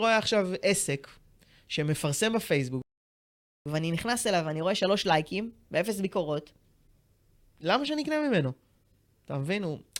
רואה עכשיו עסק שמפרסם בפייסבוק, ואני נכנס אליו ואני רואה שלוש לייקים ואפס ביקורות, למה שאני אקנה ממנו? אתה מבין? הוא...